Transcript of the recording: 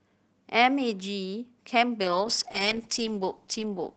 M A G Campbell's and Timbuk Timbuk